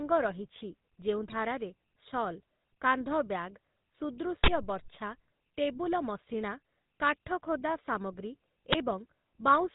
ରଙ୍ଗ ରହିଛି, ଯେଉଁ ଧାରାରେ ଶଲ୍, କାନ୍ଧ ବ୍ୟାଗ, ସୁଦୃଶ୍ୟ ବର୍ଚ୍ଛା, ଟେବୁଲ ମଶିଣା, କାଠ ଖୋଦା ସାମଗ୍ରୀ ଏବଂ ବାଉଁଶ